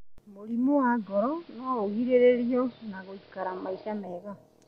Mũrimũ wa ngoro noũgirĩrĩrio na gũikara maica mega